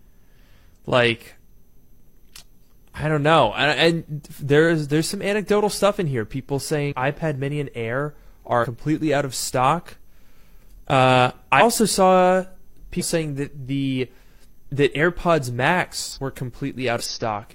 Like, I don't know. And, and there's there's some anecdotal stuff in here. People saying iPad Mini and Air are completely out of stock. Uh, I also saw people saying that the that AirPods Max were completely out stock